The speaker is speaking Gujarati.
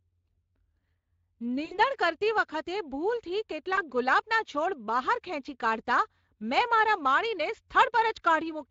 નીંદણ કરતી વખતે ભૂલથી કેટલાક ગુલાબના છોડ બહાર ખેંચી કાઢતાં મેં મારા માળીને સ્થળ પર જ કાઢી